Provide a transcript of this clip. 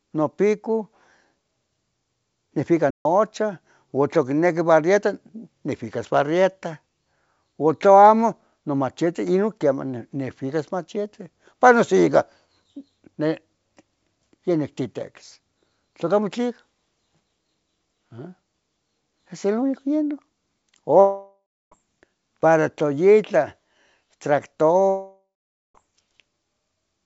nopico, nihvica noochah u tla quinequi barreta nicuicas barreta u tla amo nomachete yeh iquemo nicvicas machete panos iga yeh nictetequis tla camo tlica eh, es el uni yenon. Oxon para tla yitla tractor